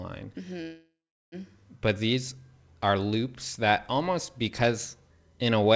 line, mm-hmm. but these are loops that almost because in a